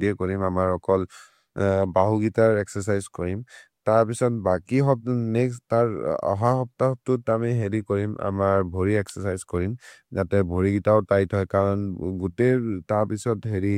हेरि कोइम्, अमर् अकोल् बहु गितर् एक्सेर्चिसे कोइम्, त अबिसोद् बकि हफ्त नेक्स्त्, त अह हफ्त होत् तुत् अमि हेरि कोइम्। अमर् भोरि एक्सेर्चिसे कोइम्, जते भोरि गित हो तिघ्त् होइ, करन् गुते त अबिसोद् हेरि